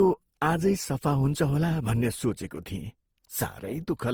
आजै सफा हुन्छ होला भन्ने सोचेको थिएँ। साह्रै दुःख